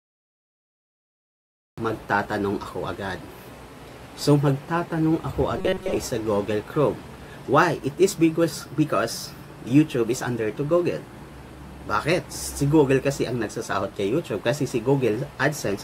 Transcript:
magtatanong ako agad. So magtatanong ako agad guys sa Google Chrome. Why? It is because, because YouTube is under to Google. Bakit? Si Google kasi ang nagsasahot kay YouTube kasi si Google AdSense